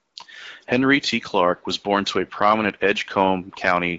Henry T. Clark was born to a prominent Edgecombe County,